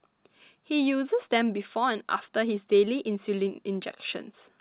he uses them before and after his daily insulin injections